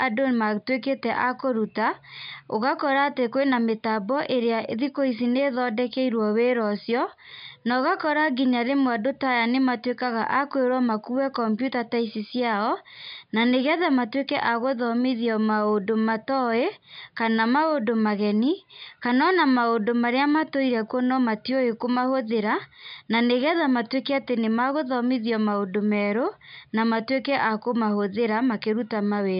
andũ matuĩkĩte a kũruta, ũgakora atĩ kwĩna mĩtambo ĩrĩa thikũ ici nĩ ĩthondekeirwo wĩra ũcio. Na ũgakora nginya rĩmwe andũ ta aya nĩ matuĩkaga a kwĩrwo makue kompiuta ta ici ciao. Na nĩgetha matuĩke a gũthomithio maũndũ matowĩ kana maũndũ mageni, kana ona maũndũ marĩa matũire kuo no matiũwĩ kũmahũthĩra. Na nĩgetha matuĩke atĩ nĩ magũthomithio maũndũ merũ na matuĩke a kũmahũthĩra makĩruta mawĩra